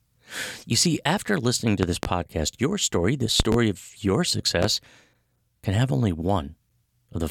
You see, after listening to this podcast, your story, this story of your success, can have only one of the